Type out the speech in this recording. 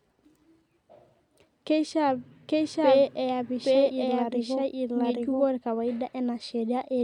Keishiaa peee eyapishai ilarikok ng'ejuko kawaida enaa sheria